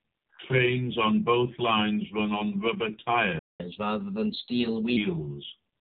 Trains on both lines run on rubber tyres rather than steel wheels.